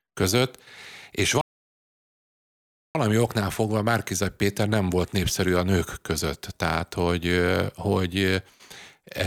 között, és valami oknál fogva Zaj Péter nem volt népszerű a nők között. Tehát, hogy, hogy ezt